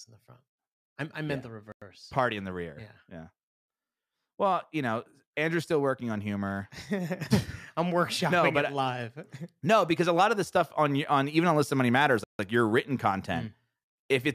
in the front. I, I meant yeah. the reverse. Party in the rear. Yeah. Yeah. Well, you know, Andrew's still working on humor. I'm workshopping no, but, it uh, live. no, because a lot of the stuff on on even on Listen Money Matters, like your written content, mm. if it's